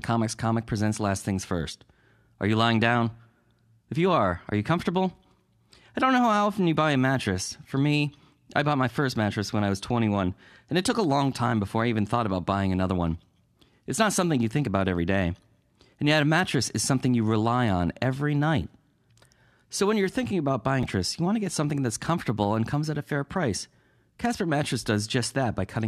Comics Comic Presents Last Things First. Are you lying down? If you are, are you comfortable? I don't know how often you buy a mattress. For me, I bought my first mattress when I was 21, and it took a long time before I even thought about buying another one. It's not something you think about every day. And yet, a mattress is something you rely on every night. So, when you're thinking about buying mattress, you want to get something that's comfortable and comes at a fair price. Casper Mattress does just that by cutting